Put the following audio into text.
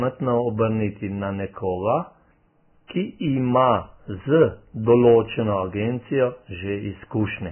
pametno obrniti na nekoga, ki ima z določeno agencijo že izkušnje.